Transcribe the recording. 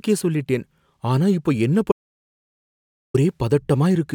Okay சொல்லிட்டேன், ஆனா இப்போ என்ன ஒரே பதட்டமா இருக்கு.